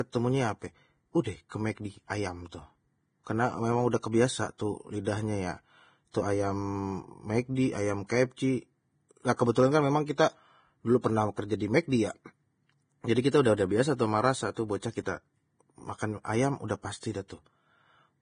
ketemunya ape udeh ke McD ayam tuh karena memang udah kebiasa tuh lidahnye ya atau ayam mcd, ayam kfc, lha kebetulan kan memang kita dulu pernah kerja di McD ya. Jadi kita udah udah biasa tuh ama rasa tuh bocah kita makan ayam udah pasti dah tu